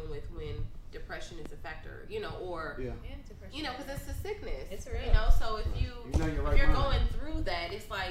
with when depression is a factor, you know, or yeah. you know, because it's a sickness. It's real. You know, so if you, you know you're right if you're going through that, it's like